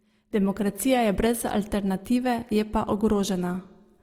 Demokracija je brez alternative, je pa ogrožena.